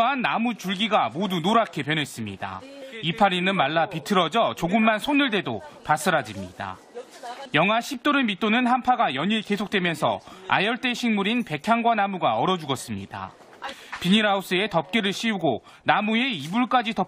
안 나무 줄기가 모두 노랗게 변했습니다. 이파리는 말라 비틀어져 조금만 손을 대도 바스라집니다. 영하 10도를 밑도는 한파가 연일 계속되면서 아열대 식물인 백향과 나무가 얼어 죽었습니다. 비닐하우스에 덮개를 씌우고 나무에 이불까지